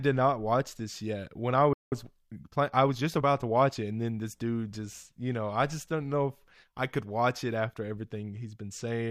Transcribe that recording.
did not watch this yet. When I was playing, I was just about to watch it, and then this dude just, you know, I just don't know if I could watch it after everything he's been saying